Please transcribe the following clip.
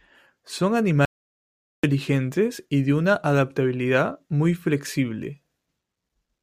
Son animales inteligentes y de una adaptabilidad muy flexible.